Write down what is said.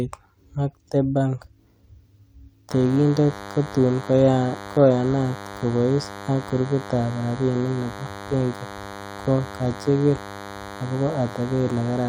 Mactebak tekindet kotun koyanat kobois ak grupit ab rabinik nebo benki, ko ka chigil agobo atebet nekararan.